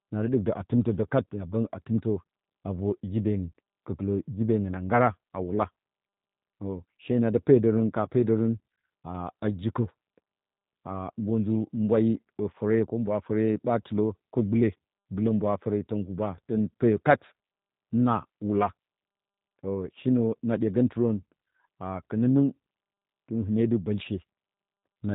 Na dɨ ɗɨk də atɨmtə də kat mya bəgng, a tɨmtə a vor jiibe ngɨn gəkɨla jiibe ngɨn a nggaara, a wula shena dɨ peedərə hɨn kana peedərə a jiikə, a vor zɨ mbwayi ofare kumba fəre batule mbwaara fəre ɓaa tɨlə gbɨle, gbɨle mbwaara fəre, tən huuba, tə peyo kat, nah, wuk, ə shinə na ɗyegəntɨrə, a kɨnɨnɨɨng tɨn hɨne dɨ bəlshe, na